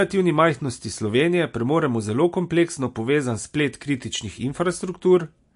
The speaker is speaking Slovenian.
relativni majhnosti Slovenije premoremo zelo kompleksno povezan splet kritičnih infrastruktur.